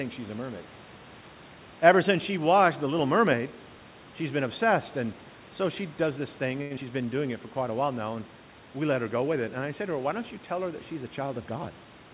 thinks she's a mermaid. Ever since she watched The Little Mermaid, she's been obsessed. And so she does this thing, and she's been doing it for quite a while now. And we let her go with it. And I said to her, Why don't you tell her that she's a child of God?